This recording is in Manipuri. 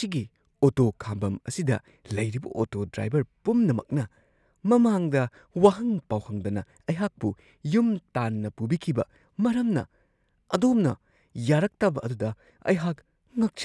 ꯃꯁꯤꯒꯤ ꯑꯣꯇꯣ ꯈꯥꯝꯕꯝ ꯑꯁꯤꯗ ꯂꯩꯔꯤꯕ ꯑꯣꯇꯣ ꯗ꯭ꯔꯥꯏꯕꯔ ꯄꯨꯝꯅꯃꯛꯅ ꯃꯃꯥꯡꯗ ꯋꯥꯍꯪ-ꯄꯥꯎꯍꯪꯗꯅ ꯑꯩꯍꯥꯛꯄꯨ ꯌꯨꯝ ꯇꯥꯟꯅ ꯄꯨꯕꯤꯈꯤꯕ ꯃꯔꯝꯅ ꯑꯗꯣꯝꯅ ꯌꯥꯔꯛꯇꯕ ꯑꯗꯨꯗ ꯑꯩꯍꯥꯛ ꯉꯛꯆꯥꯟꯅꯩ ꯫ (ꯄꯦꯁꯦꯟꯖꯔ)